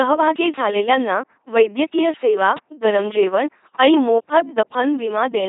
सहभागी झालेल्यांना वैद्यकीय सेवा, गरम जेवण आणि मोफत दफन विमा